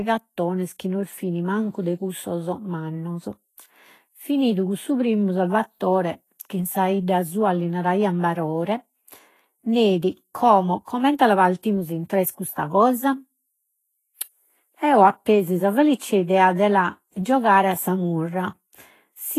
rigattones chi no fin mancu de cussos mannos. Finidu cussu primmu Salvadore chi in sa 'idda sua li naraian Barore neit, como comente la partimus in tres custa cosa. Eo appesi sa felice idea giogare a sa murra. Si